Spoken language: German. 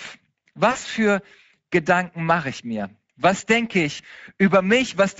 Was für Gedanken mache ich mir? Was denke ich über mich? Was